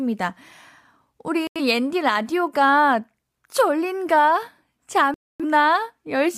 했습니다. 우리 옌디 라디오가 졸린가? 잠이 오나? 열심히